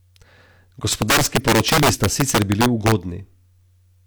Gospodarski poročili sta sicer bili ugodni.